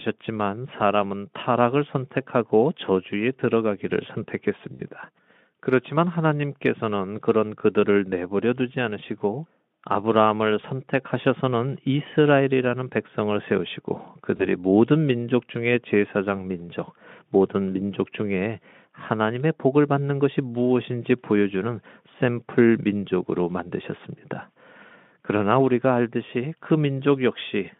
원하셨지만 사람은 타락을 선택하고 저주에 들어가기를 선택했습니다. 그렇지만 하나님께서는 그런 그들을 내버려 두지 않으시고 아브라함을 선택하셔서는 이스라엘이라는 백성을 세우시고 그들이 모든 민족 중에 제사장 민족, 모든 민족 중에 하나님의 복을 받는 것이 무엇인지 보여주는 샘플 민족으로 만드셨습니다. 그러나 우리가 알듯이 그 민족 역시